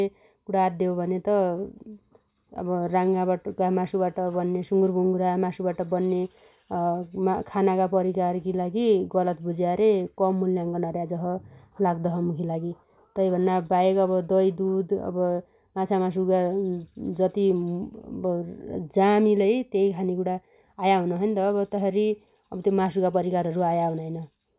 कुणा अद्दे हो भने त अब रागागा मासुबाट बन्ने सुगुर बुगुरा मासुबाट बन्ने खानागा परिकारखी लागि गलत बुज्या रे कम मुल्या‌कन अर्याजसो लाउदो छ मुखी लागि । तैभन्ना बाहेक अब दहि दुध माछा मासुगा जति जामिलै त्यही खानेकुणा आया हुनोछैन्त । अब तसरी त्यो मासुगा परिकार आया हुनाइन